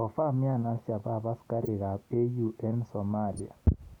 Kofamian Al-Shabab askarik ab AU eng Somalia